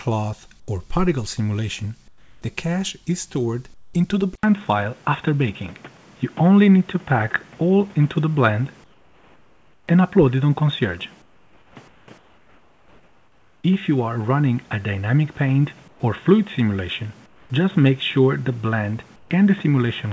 cloth, or particle simulation, the cache is stored into the blend file after baking. You only need to pack all into the blend and upload it on Concierge. If you are running a dynamic paint or fluid simulation, just make sure the blend and the simulation cache